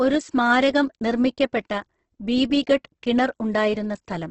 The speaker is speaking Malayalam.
ഒരു സ്മാരകം നിർമ്മിക്കപ്പെട്ട ബീബിഗഢ് കിണർ ഉണ്ടായിരുന്ന സ്ഥലം.